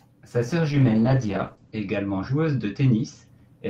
Sa sœur jumelle Nadiia, également joueuse de tennis, est